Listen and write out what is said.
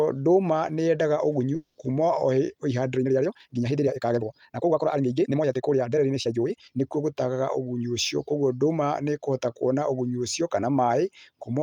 atĩ ndũma nĩyendaga ũgunyu kuuma o ihandĩroinĩ rĩarĩo nginya hĩndĩ ĩrĩa ĩkagethwo. Na kwoguo ũgakora arĩmi aingĩ nĩ moĩ atĩ kũrĩa ndererinĩ cia rũĩ nĩkuo gũtagaga ũgunyu ũcio kwoguo ndũma nĩ ĩkũhota kuona ũgunyu ũcio kana maĩ kuuma